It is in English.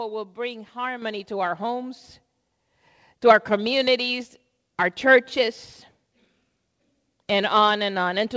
will bring harmony to our homes, to our communities, our churches, and on and on, and to